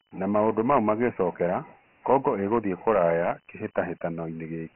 Na maũndũ mangĩcokera, Kongo megũthiĩ kũraya kĩhĩtahĩtanoinĩ gĩkĩ.